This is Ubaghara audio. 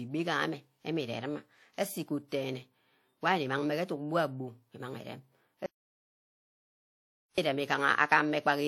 igahammeh ami reguma Eseh igod denne wor ari nni mang mmeh ke eduna bu-abu imang irem., imi-reme agam mme gba gear